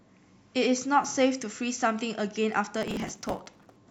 it is not safe to freeze something again after it has thawed